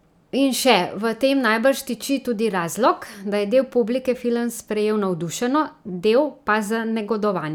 In še: "V tem najbrž tiči tudi razlog, da je del publike film sprejel navdušeno, del pa z negodovanjem.